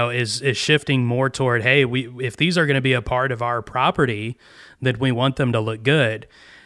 is is shifting more toward hey, we if these are going to be a part of our property, then we want them to look good.